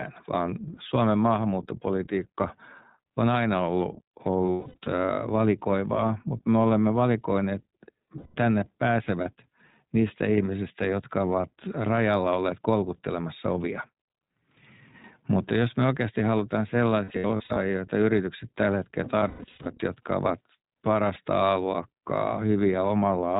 vaan Suomen maahanmuuttopolitiikka on aina ollut, ollut valikoivaa, mutta me olemme valikoineet tänne pääsevät niistä ihmisistä, jotka ovat rajalla olleet kolkuttelemassa ovia. Mutta jos me oikeasti halutaan sellaisia osaajia, joita yritykset tällä hetkellä tarvitsevat, jotka ovat parasta A-luokkaa, hyviä omalla